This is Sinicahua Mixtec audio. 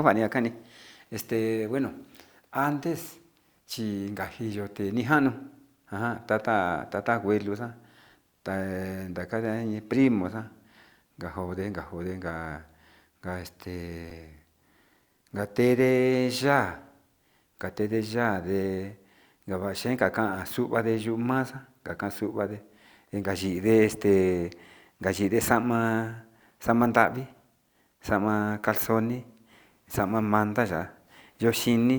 Ovania kani este bueno ante chiaki yutinjani hi njanuu tata tata bueno xan dakae iin primo xa'a, enka njode enka ka'a este katende ya'a katende ya'a ndee ndavaten xakan yunga yuyu maxa'a kakan nduu ndavade iika yuu nde este yinde xama'a xama'a nravi xama'a calzone xama'a mandaya yoxhini